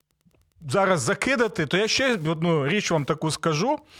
зараз закидати, то я ще одну річ вам таку скажу